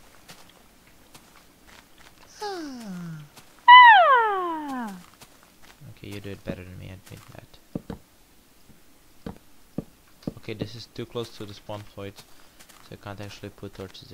Ah! Okay, you do it better than me, admit that. Okay, this is too close to the spawn point, so I can't actually put torches